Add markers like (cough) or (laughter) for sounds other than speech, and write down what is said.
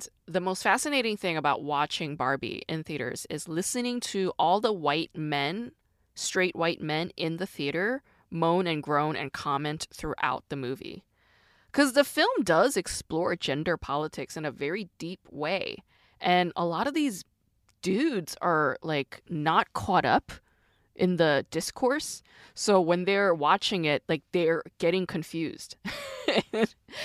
the most fascinating thing about watching Barbie in theaters is listening to all the white men, straight white men in the theater, moan and groan and comment throughout the movie. Because the film does explore gender politics in a very deep way. And a lot of these dudes are like not caught up in the discourse. So when they're watching it, like they're getting confused. (laughs)